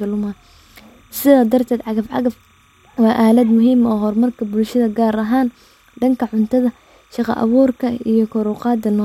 lumaya. Sidaas darteed, traktorku waa aalad muhiim u ah horumarka bulshada, gaar ahaan dhanka cuntada, shaqo abuurka, iyo kor u qaadista